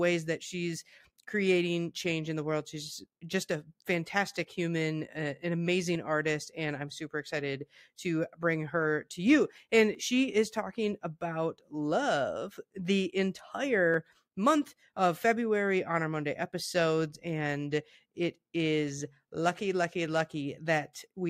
ways that she's creating change in the world. She's just a fantastic human, uh, an amazing artist, and I'm super excited to bring her to you. And she is talking about love the entire month of February on our Monday episodes. And it is lucky, lucky, lucky that we